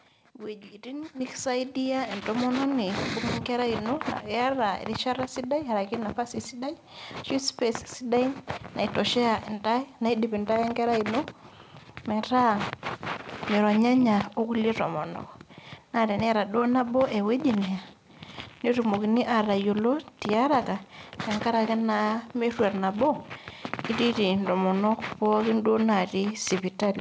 iwuejitin nikisaidia entomononi wenkerai ino iata erishata sidai ashu nafasi sidai ashu space sidai naitosheya intae , naidip intae wenkerai ino , metaa mironyanya okulie tomonok , naa teneeta duo nabo ewueji neya netumokini atayiolo tiaraka tenkaraki naa meruat nabo itiiti intomonok pookin duo natii